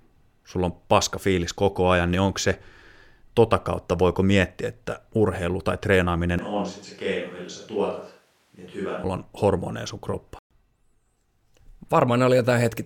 sulla on paska fiilis koko ajan, niin onko se tota kautta voiko miettiä, että urheilu tai treenaaminen on sitten se keino, millä sä tuotat niitä hyvän olon hormoneja sun kroppaan? Varmaan ne oli jotain